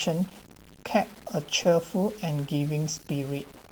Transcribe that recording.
kept a cheerful and giving spirit